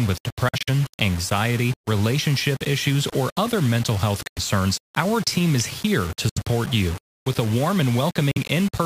with depression, anxiety, relationship issues, or other mental health concerns, our team is here to support you. With a warm and welcoming in